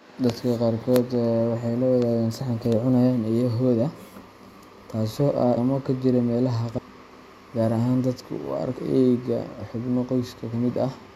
Dadka qaarkood waxay la wadaagaan saxanka ay cunayaan eeyahooda, taasoo ah dhaqamo ka jira meelaha gaar ahaan dadka u arka eeyga xubno qoyska ka mid ah.